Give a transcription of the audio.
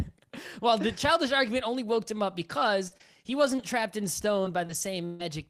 well, the childish argument only woke him up because he wasn't trapped in stone by the same magic